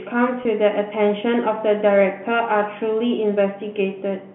come to the attention of the director are truly investigated